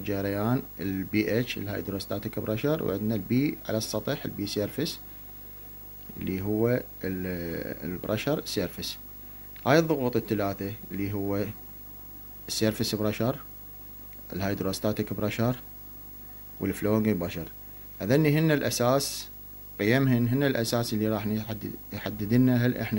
الجريان البي اتش الهيدروستاتيك بريشر وعندنا البي على السطح البي سيرفيس اللي هو البريشر سيرفيس هاي الضغوط الثلاثة اللي هو السيرفيس بريشر الهيدروستاتيك بريشر والفلوق البشر هذني هن الأساس قيمهن هن الأساس اللي راح يحدد, لنا هل احنا